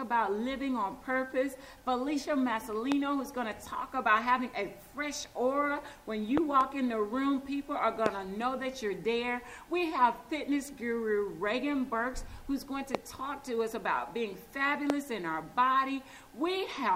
about living on purpose. Felicia Massolino, who's going to talk about having a fresh aura. When you walk in the room, people are going to know that you're there. We have fitness guru Reagan Burks, who's going to talk to us about being fabulous in our body. We have